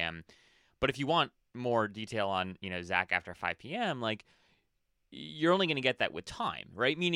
am. But if you want more detail on, you know, Zach after 5 p.m., like, you're only going to get that with time, right? Meaning,